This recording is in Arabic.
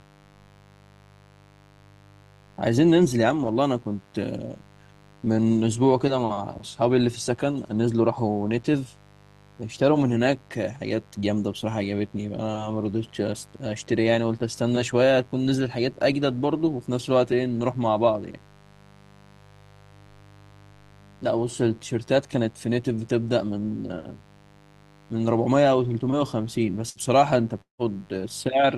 عايزين ننزل يا عم والله انا كنت من اسبوع كده مع اصحابي اللي في السكن نزلوا راحوا نيتيف اشتروا من هناك حاجات جامدة بصراحة عجبتني انا ما رضيتش أست- اشتري يعني قلت استنى شوية تكون نزل حاجات اجدد برضه وفي نفس الوقت ايه نروح مع بعض يعني لا بص التيشيرتات كانت في نيتيف بتبدأ من من 400 او 350 بس بصراحة انت بتاخد سعر